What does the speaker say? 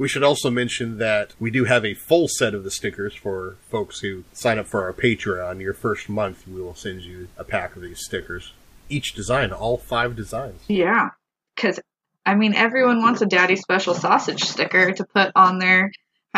We should also mention that we do have a full set of the stickers for folks who sign up for our Patreon. Your first month, we will send you a pack of these stickers. Each design, all five designs. Yeah. Because, I mean, everyone wants a Daddy Special Sausage sticker to put on their